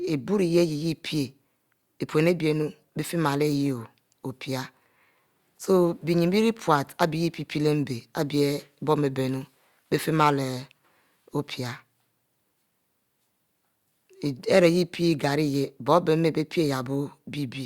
iboro ari yeh pie bepun ari bie nu bife fie mielo opie so bie nyin pute pie pie leh mbe ari bie bom ari bie fiemole opic ari yeh pie igarri yeh bom ari bie pie yahno bie